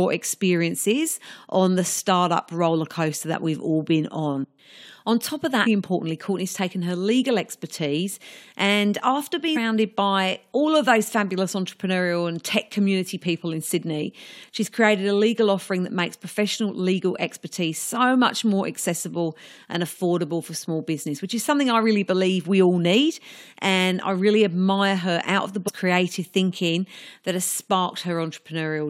experiences on the startup roller coaster that we've all been on. On top of that, importantly, Courtney's taken her legal expertise and after being surrounded by all of those fabulous entrepreneurial and tech communities, community people in Sydney. She's created a legal offering that makes professional legal expertise so much more accessible and affordable for small business, which is something I really believe we all need. And I really admire her out of the box creative thinking that has sparked her entrepreneurial